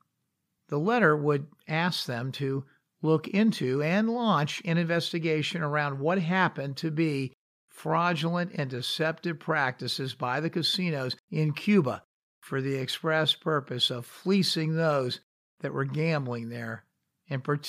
The letter would ask them to look into and launch an investigation around what happened to be fraudulent and deceptive practices by the casinos in Cuba for the express purpose of fleecing those that were gambling there. And